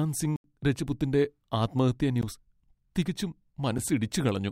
സിംഗ് രജ്പുത്തിന്റെ ആത്മഹത്യാ ന്യൂസ് തികച്ചും മനസ്സിടിച്ചുകളഞ്ഞു.